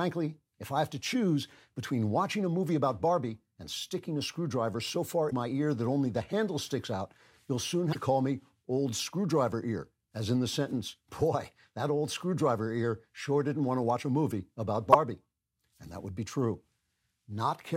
frankly, if I have to choose between watching a movie about Barbie and sticking a screwdriver so far my ear that only the handle sticks out, you'll soon call me old screwdriver ear as in the sentence, Boy, that old screwdriver ear sure didn't want to watch a movie about Barbie. And that would be true. Not